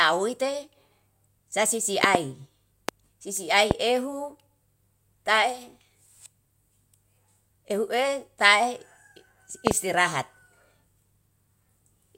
sauwite sasi siae sisi ai ehu tae ehu e tae istirahat.